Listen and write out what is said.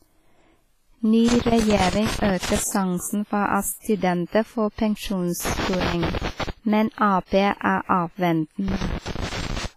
Ny regjering øker sjansen for at studenter får pensjonspoeng, men Ap er avventende.